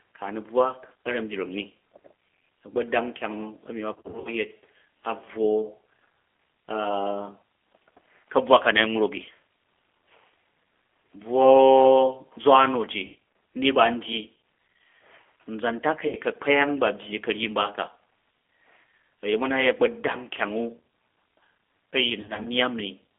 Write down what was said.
ku a nu bvwa a̱rambyung ni, a̱gbodang nkyang u na a̱yet a̱bvw kabvwa ka na mwruki, u̱ bvwo ka̱buwa ka na nwriki, u̱ bvwo zwa nu ji ni ban dyi, nzan takei ka̱kpyang ba̱ byyi ka̱ryi nba ka. A̱yemi nu a̱nayet a̱gba̱dang nkyang u eyim na na myamm ni